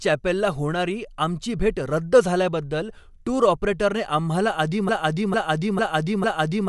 चॅपेलला होणारी आमची भेट रद्द झाल्याबद्दल टूर ऑपरेटरने आम्हाला आधी